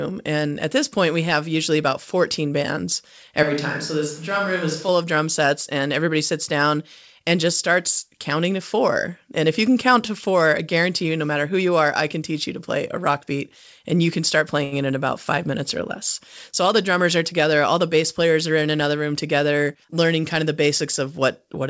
room. And at this point, we have usually about 14 bands every time. So this drum room is full of drum sets and everybody sits down and just starts counting to four. And if you can count to four, I guarantee you, no matter who you are, I can teach you to play a rock beat and you can start playing it in about five minutes or less. So all the drummers are together, all the bass players are in another room together, learning kind of the basics of what, what